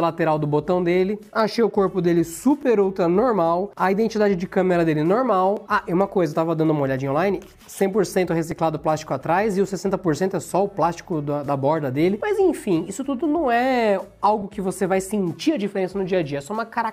lateral do botão dele, achei o corpo dele super ultra normal, a identidade de câmera dele normal. Ah, e uma coisa, tava dando uma olhadinha online, 100% reciclado plástico atrás e o 60% é só o plástico da, da borda dele. Mas enfim, isso tudo não é algo que você vai sentir a diferença no dia a dia, é só uma